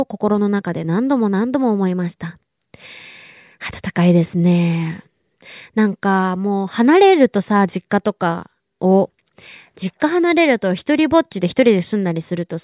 を心の中で何度も何度も思いました。暖かいですね。なんかもう離れるとさ、実家とかを実家離れると一人ぼっちで一人で住んだりすると